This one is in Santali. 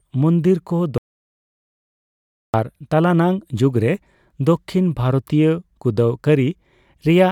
ᱢᱩᱱᱫᱤᱨ ᱠᱚ ᱟᱨ ᱛᱟᱞᱟᱱᱟᱝ ᱡᱩᱜᱽᱨᱮ ᱫᱚᱠᱠᱷᱤᱱ ᱵᱷᱟᱨᱚᱛᱤᱭᱚ ᱠᱩᱸᱫᱟᱹᱣ ᱠᱟᱹᱨᱤ ᱨᱮᱭᱟᱜ